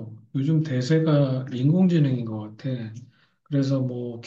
요즘 대세가 인공지능인 것 같아. 그래서 뭐